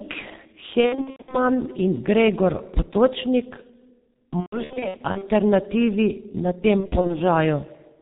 Henigman in Gregor Potočnik možni alternativi na tem položaju?